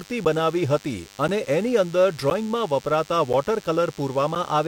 મૂર્તિ બનાવી હતી હતી અને એની અંદર ડ્રૉઈંગમાં વપરાતા વૉટર કલર પૂરવામાં